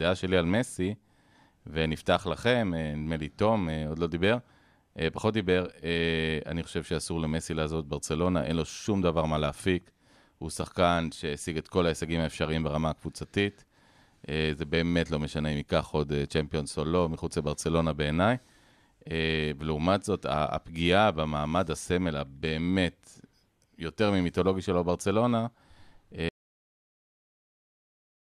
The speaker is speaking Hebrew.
שלי על מסי, ונפתח לכם, אה, נדמה לי תום אה, עוד לא דיבר, אה, פחות דיבר, אני חושב שאסור למסי לעזוב את ברצלונה, אין לו שום דבר מה להפיק. הוא שחקן שהשיג את כל ההישגים האפשריים ברמה הקבוצתית. זה באמת לא משנה אם ייקח עוד צ'מפיונס או לא, מחוץ לברצלונה בעיניי. ולעומת זאת, הפגיעה במעמד הסמל הבאמת יותר ממיתולוגי שלו ברצלונה, אה,